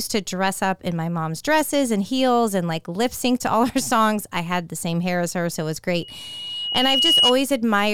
to dress up in my mom's dresses and heels and like lip sync to all her songs i had the same hair as her so it was great and i've just always admired